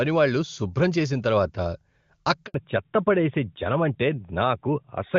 పనివాళ్ళు శుభ్రం చేసిన తర్వాత అక్కడ చెత్త పడేసే జనమంటే నాకు